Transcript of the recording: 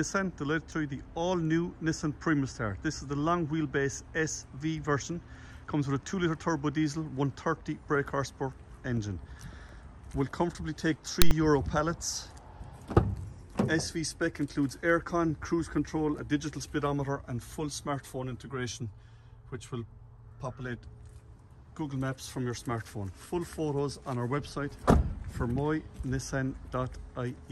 Nissan. Delighted show you the all-new Nissan Primastar. This is the long wheelbase SV version. Comes with a 2 litre turbo diesel, 130 brake horsepower engine. Will comfortably take 3 euro pallets. SV spec includes aircon, cruise control, a digital speedometer and full smartphone integration which will populate Google Maps from your smartphone. Full photos on our website fermoynissan.ie.